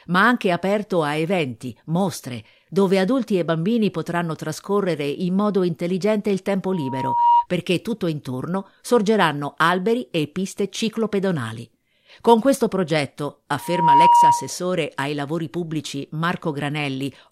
ma anche aperto a eventi, mostre, dove adulti e bambini potranno trascorrere in modo intelligente il tempo libero, perché tutto intorno sorgeranno alberi e piste ciclopedonali. Con questo progetto, afferma l'ex assessore ai lavori pubblici Marco Granelli,